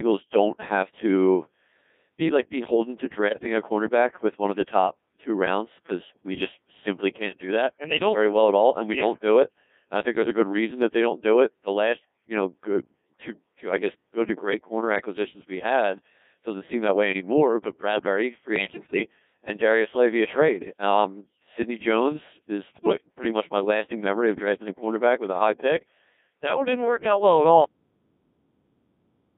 Eagles don't have to be like beholden to drafting a cornerback with one of the top two rounds because we just simply can't do that. And they don't very well at all, and we yeah. don't do it. I think there's a good reason that they don't do it. The last, you know, good to, to I guess good to great corner acquisitions we had doesn't seem that way anymore. But Bradberry free agency and Darius Slay via trade. Um, Sidney Jones is the pretty much my lasting memory of drafting a cornerback with a high pick. That one didn't work out well at all. you